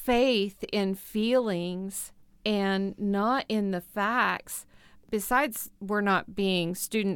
faith in feelings and not in the facts, besides we're not being students